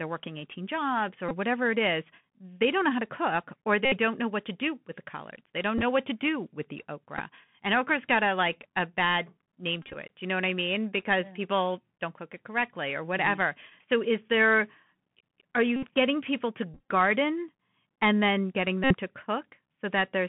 they're working 18 jobs or whatever it is, they don't know how to cook or they don't know what to do with the collards. They don't know what to do with the okra. And okra's got a like a bad name to it. Do you know what I mean? Because yeah. people don't cook it correctly or mm-hmm. whatever. Mm-hmm. So is there are you getting people to garden and then getting to cook so that there's